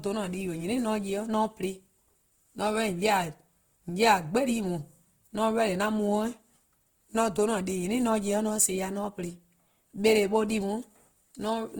'an-a' deh+ :yor nyene' 'an ya-ih 'de 'an plo-ih. :on 'ye 'gbe-di' :daa, :mor 'on ready :yee' 'an mu 'de 'weh 'an dhen 'an-a' deh :nyene' 'an ya-ih 'de 'an san-ih dih 'an plo-ih, bele'-bo 'i deh+ 'i :daa